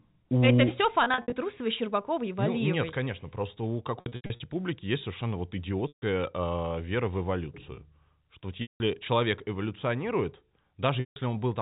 У... Это все фанаты Трусовой, Щербаковой и ну, Валиевой. Ну, нет, конечно, просто у какой-то части публики есть совершенно вот идиотская э, вера в эволюцию. Что вот если человек эволюционирует, даже если он был там